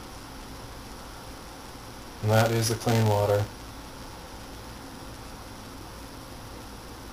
And that is the clean water.